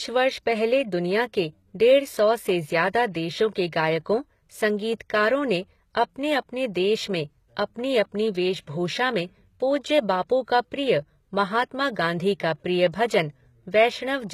वर्ष पहले दुनिया के डेढ़ सौ से ज्यादा देशों के गायकों, संगीतकारों ने अपने अपने देश में, अपनी अपनी वेशभूषा में पूज्य बापू का प्रिय, महात्मा गाँधी का प्रिय भजन, वैष्णव